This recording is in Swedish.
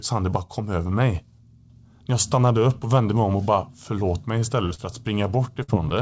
hand bara kom över mig. När jag stannade upp och vände mig om och bara förlåt mig istället för att springa bort ifrån det.